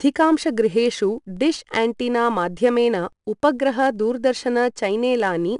अधिकांशगृहेषु dish antenna माध्यमेन उपग्रह दूरदर्शन चैनेलानि